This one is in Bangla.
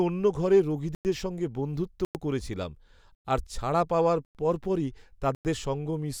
অন্য ঘরে রোগীদের সঙ্গে বন্ধুত্ব করেছিলাম, আর ছাড়া পাওয়ার পরপরই তাদের সঙ্গ মিস